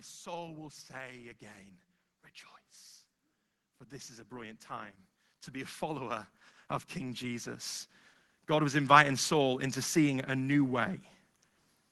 soul will say again, rejoice. For this is a brilliant time to be a follower of King Jesus. God was inviting Saul into seeing a new way.